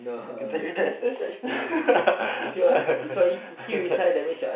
I can tell you that